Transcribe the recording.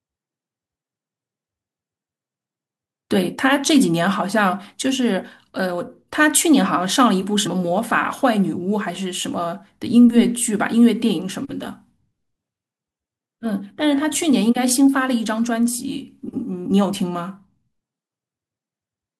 对，她这几年好像就是呃，我她去年好像上了一部什么魔法坏女巫还是什么的音乐剧吧，音乐电影什么的。嗯，但是她去年应该新发了一张专辑，你你你有听吗？